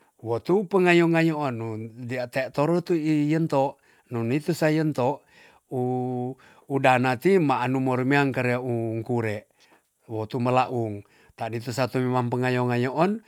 wo tu pengayo ngayoon nun dea te toro tui yento nun nitu sa yento u udana ti maan nuremean karea un kure. wo tu melaung tadi tu satu memang pengayo ngayoon